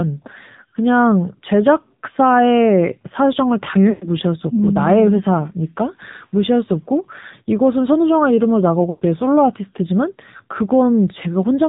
그냥 제작사의 사정을 당연히 무시할 수 없고 음. 나의 회사니까 무시할 수 없고 이것은 선우정아 이름으로 나가고 저의 솔로 아티스트지만 그건 제가 혼자